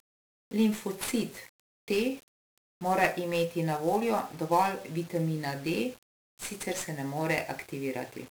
limfocit T mora imeti na voljo dovolj vitamina D, sicer se ne more aktivirati.